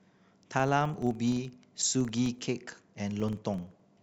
Talam Ubi Sugee Cake and lontong